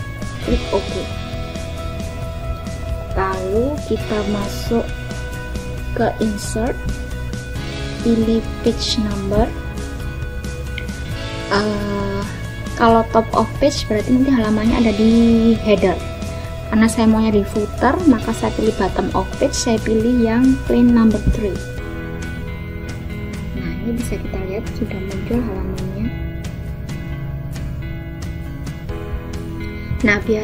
klik OK lalu kita masuk ke insert pilih page number uh, kalau top of page berarti nanti halamannya ada di header karena saya maunya di footer maka saya pilih bottom of page saya pilih yang plain number 3 nah ini bisa kita lihat sudah muncul halamannya nah